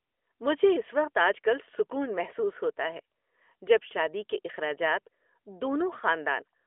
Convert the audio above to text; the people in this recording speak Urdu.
مجھے اس وقت آج کل سکون محسوس ہوتا ہے جب شادی کے اخراجات دونوں خاندان